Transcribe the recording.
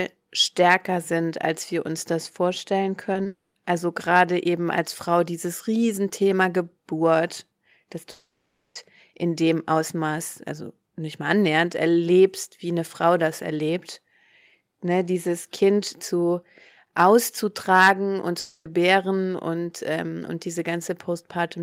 stärker sind, als wir uns das vorstellen können also gerade eben als Frau dieses Riesenthema Geburt, dass du in dem Ausmaß, also nicht mal annähernd, erlebst, wie eine Frau das erlebt. Ne, dieses Kind zu auszutragen und gebären und, ähm, und diese ganze Postpartum-Zeit,